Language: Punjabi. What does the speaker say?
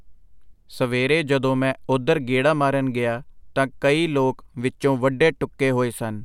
ਸਵੇਰੇ ਜਦੋਂ ਮੈਂ ਉਧਰ ਗੇੜਾ ਮਾਰਨ ਗਿਆ ਤਾਂ ਕਈ ਲੋਕ ਵਿੱਚੋਂ ਵੱਢੇ ਟੁੱਕੇ ਹੋਏ ਸਨ.